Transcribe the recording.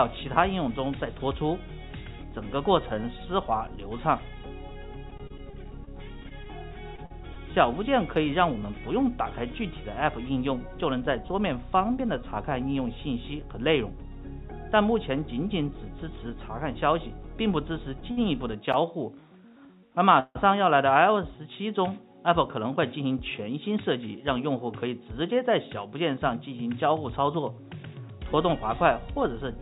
到其他应用中再拖出，整个过程丝滑流畅。小部件可以让我们不用打开具体的 App 应用，就能在桌面方便的查看应用信息和内容。但目前仅仅只支持查看消息，并不支持进一步的交互。而马上要来的 iOS 17中，Apple 可能会进行全新设计，让用户可以直接在小部件上进行交互操作。拖动滑块或者是